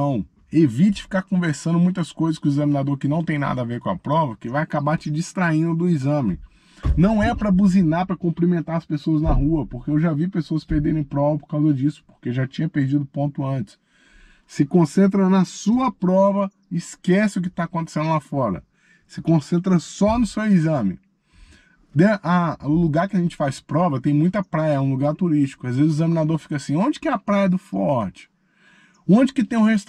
Evite ficar conversando muitas coisas com o examinador que não tem nada a ver com a prova, que vai acabar te distraindo do exame. Não é para buzinar, para cumprimentar as pessoas na rua, porque eu já vi pessoas perderem prova por causa disso, porque já tinha perdido ponto antes. Se concentra na sua prova, esquece o que está acontecendo lá fora se concentra só no seu exame. De, né? o lugar que a gente faz prova tem muita praia, é um lugar turístico. Às vezes o examinador fica assim, onde que é a praia do forte? Onde que tem um